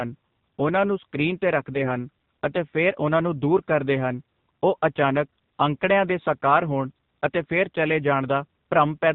ਹਨ, ਉਨ੍ਹਾਂ ਨੂੰ ਸਕ੍ਰੀਨ 'ਤੇ ਰੱਖਦੇ ਹਨ ਅਤੇ ਫਿਰ ਉਨ੍ਹਾਂ ਨੂੰ ਦੂਰ ਕਰਦੇ ਹਨ, ਉਹ ਅਚਾਨਕ ਅੰਕੜਿਆਂ ਦੇ ਸਾਕਾਰ ਹੋਣ ਅਤੇ ਫਿਰ ਚੱਲੇ ਜਾਣ ਦਾ ਭਰਮ ਪੈਦਾ